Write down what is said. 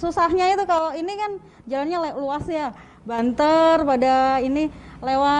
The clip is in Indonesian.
susahnya itu kalau ini kan jalannya luas ya, banter pada ini lewat